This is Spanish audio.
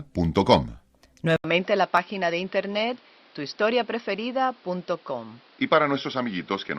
Nuevamente la página de internet tuhistoriapreferida.com. Y para nuestros amiguitos que